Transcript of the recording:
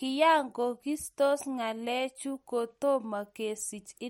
Kiyayagistos ngalechoto kotomo kesich